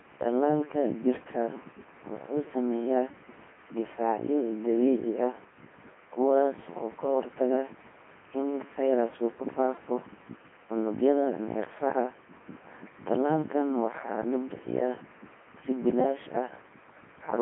talalka jirka wuxuu sameya difacyo dabici ah oo ka hortaga in virus u ku fafo cunugyaada nefaha, talalkan waxaa la bixiya si bilash ah